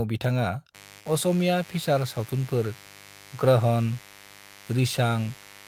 बिथाङा असमिया फीसार सावथुनफोर ग्रहण, रिशांग